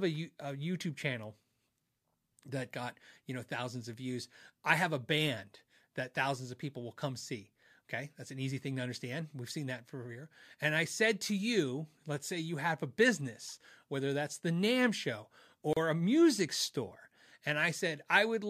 a, a YouTube channel that got you know thousands of views, I have a band that thousands of people will come see. Okay, that's an easy thing to understand. We've seen that for a year. And I said to you, let's say you have a business, whether that's the NAMM show or a music store. And I said, I would